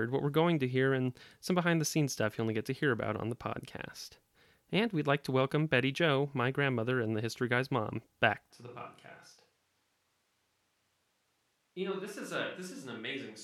what we're going to hear, and some behind the scenes stuff you only get to hear about on the podcast. And we'd like to welcome Betty Joe, my grandmother and the history guy's mom, back to the podcast. You know, this is a this is an amazing